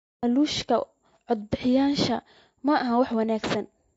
Laaluushka codbixiyeyaashu maaha wax wanaagsan.